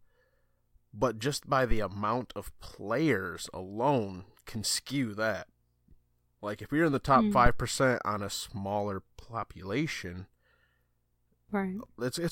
but just by the amount of players alone can skew that. Like if you're in the top mm. 5% on a smaller population, right. It's it's